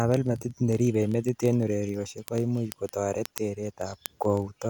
ab elmetit neribei metit en urerosiek koimuch kotoret teret ab kautoet